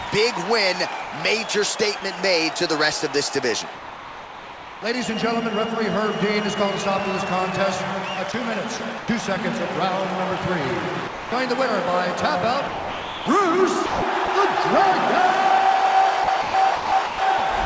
Big win, major statement made to the rest of this division. Ladies and gentlemen, referee Herb Dean is called to stop this contest at uh, two minutes, two seconds of round number three. Declaring the winner by tap out, Bruce the Dragon!